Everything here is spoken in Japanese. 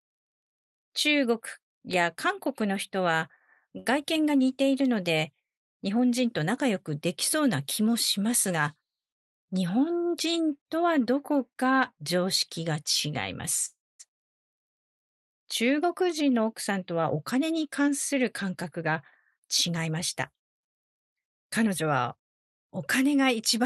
中国や韓国の人は外見が似ているので、日本人と仲良くできそうな気もしますが、日本人とはどこか常識が違います。中国人の奥さんとはお金に関する感覚が違いました。彼女はお金が一